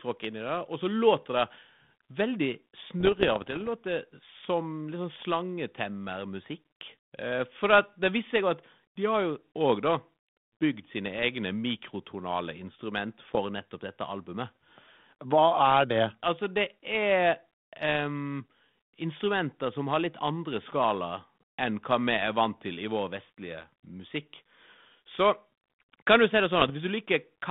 inni det. Og så låter det veldig snurrig av og til. Det låter som litt sånn slangetemmermusikk. Eh, for det, det visste seg at de har jo òg, bygd sine egne mikrotonale instrument for nettopp dette albumet. Hva er det? Altså, det er um, instrumenter som har litt andre skala enn hva vi er vant til i vår vestlige musikk. Så kan du si det sånn at Hvis du liker